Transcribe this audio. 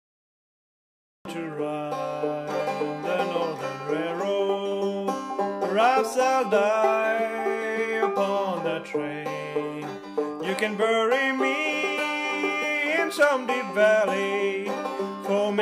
to ride the Northern Railroad. Perhaps I'll die upon the train. You can bury me in some deep valley.